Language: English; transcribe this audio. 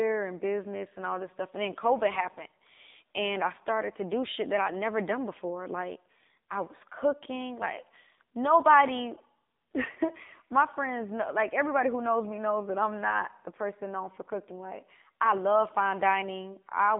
and business and all this stuff. And then COVID happened. And I started to do shit that I'd never done before. Like, I was cooking. Like, nobody, my friends know, like, everybody who knows me knows that I'm not the person known for cooking. Like, I love fine dining. I